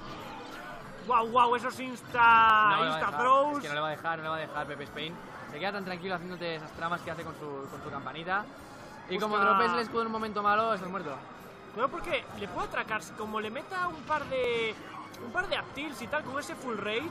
¡Wow, wow! Esos insta. insta throws. que no le va a dejar, no le va a dejar Pepe Spain. Se queda tan tranquilo haciéndote esas tramas que hace con su, con su campanita. Y como dropes el escudo en un momento malo, estás muerto. por porque le puedo atracar. Como le meta un par de. Un par de aptils y tal con ese full rage,